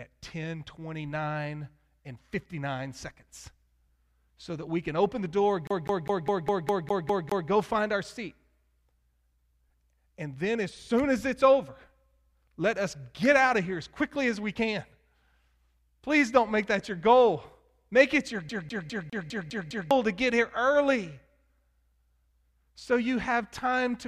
at 10, 29, and 59 seconds so that we can open the door, go find our seat. And then, as soon as it's over, let us get out of here as quickly as we can. Please don't make that your goal. Make it your goal to get here early so you have time to